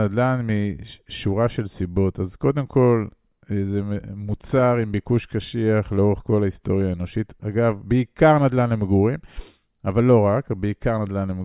נדל"ן משורה של סיבות. אז קודם כל, אה, זה מוצר עם ביקוש קשיח לאורך כל ההיסטוריה האנושית. אגב, בעיקר נדל"ן למגורים. אבל לא רק, בעיקר נדל"ן